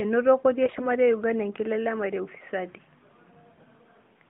Enoto koti eshumata e Uganda enkilelemare e ufisadi.